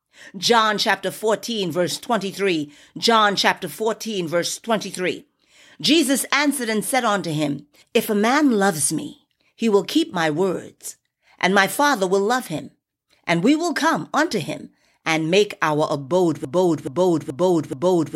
John chapter 14, verse 23. John chapter 14, verse 23. Jesus answered and said unto him, If a man loves me, he will keep my words, and my Father will love him and we will come unto him and make our abode with